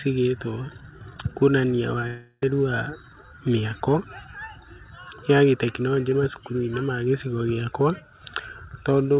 cigĩtwo kwonania wagĩrĩru wa mĩako, ya gĩ tekinoronjĩ kĩa macukuru-inĩ ma ĩcigo-inĩ gĩakwa tondũ